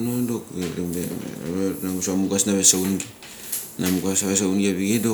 doki teng pe ma hutnamu sa mungas na ve saungi aamungas na saungi doki